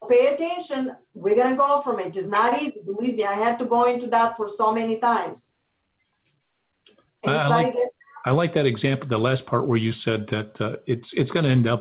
pay attention. We're gonna go from it. It's not easy, believe me. I had to go into that for so many times. Anybody I, I like, I like that example, the last part where you said that uh, it's it's going to end up